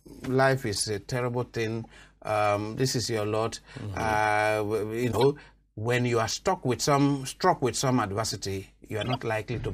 life is a terrible thing, um, this is your lot, mm -hmm. uh, you know, when you are stuck with some struck with some adversity, you are not likely to